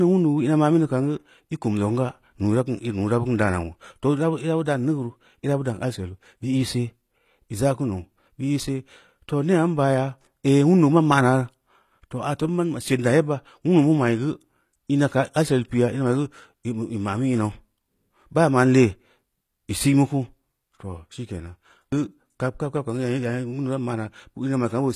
wunda geu īna ma- bini kan geu i’ kum zongn ga nuu ira bu keun daana, too ira bu daan nuu ira bu keun daana, too ira bu daan neugeuru, ira bu daam alselu, buu ī’ sel, ī za’ ƙun zong bi ī see, too nee n baa ya, ehh wundu man ma’re, too aa n ban setn daa yebba wundu geu mu’ī’geu alsel pii in ula reu geu ī ma’mu inau, baa ma’n lee, ī sitnu ku, too shikenan, kab kab kab ko nyanin ma’na, ina maī’ kam geu boo